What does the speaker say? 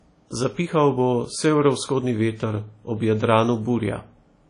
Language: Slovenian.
Zapihal bo severovzhodni veter, ob Jadranu burja.